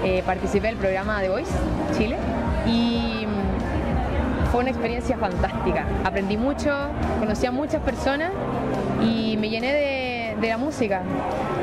Eh, participé del programa The Voice Chile y mm, fue una experiencia fantástica. Aprendí mucho, conocí a muchas personas y me llené de, la música.